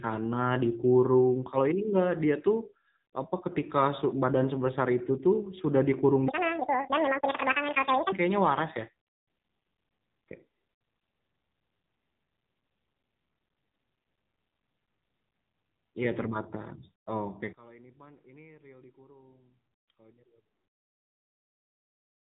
sana dikurung. Kalau ini enggak dia tuh apa ketika su- badan sebesar itu tuh sudah dikurung di sana gitu loh dan memang punya keterbelakangan. Kalau cewek ini kan kayaknya waras ya. Kayak- Iya terbatas. Oke, kalau ini pan ini real dikurung. Kalau dia